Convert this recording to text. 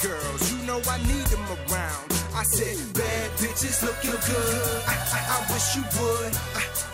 girls, you know I need them around. I said, bad bitches looking good. I, I wish you would. I,